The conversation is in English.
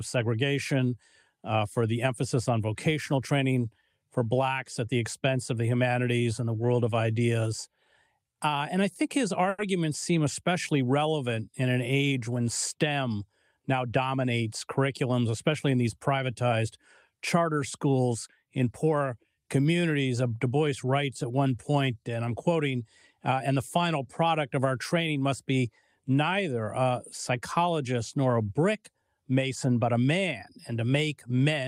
of segregation, uh, for the emphasis on vocational training for blacks at the expense of the humanities and the world of ideas. Uh, and I think his arguments seem especially relevant in an age when STEM now dominates curriculums, especially in these privatized charter schools in poor communities. Uh, du Bois writes at one point, and I'm quoting, uh, and the final product of our training must be neither a psychologist nor a brick Mason, but a man. And to make men,